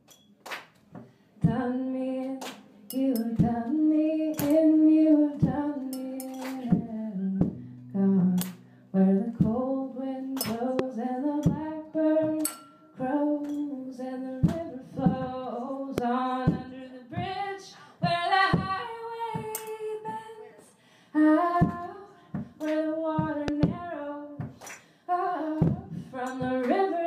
the river,